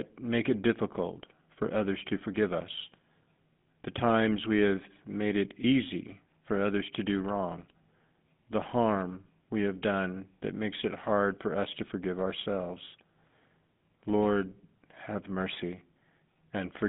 that make it difficult for others to forgive us, the times we have made it easy for others to do wrong, the harm we have done that makes it hard for us to forgive ourselves. Lord, have mercy and